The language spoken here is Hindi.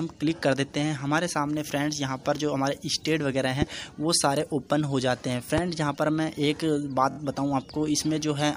हम क्लिक कर देते हैं हमारे सामने फ्रेंड फ्रेंड्स यहाँ पर जो हमारे स्टेट वगैरह हैं वो सारे ओपन हो जाते हैं फ्रेंड्स यहाँ पर मैं एक बात बताऊँ आपको इसमें जो है